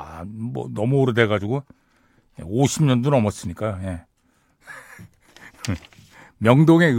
와, 뭐 너무 오래돼가지고 50년도 넘었으니까. 예. 명동의